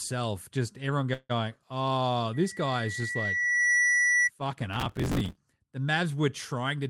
himself, just everyone going, oh, this guy is just like fucking up, isn't he? The Mavs were trying to